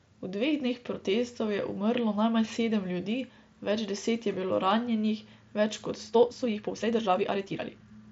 V dveh dneh protestov je umrlo najmanj sedem ljudi, več deset je bilo ranjenih, več kot sto so jih po vsej državi aretirali.